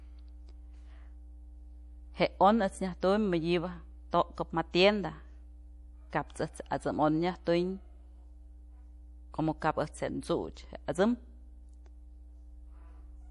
Je'e on ëjt's nyaj tumbyë mëdyëbë tokëp ma tienda kaps ëjt's at'sëm on nyajtunyë como kap ëjt's je'e t'such je'e at'sëm.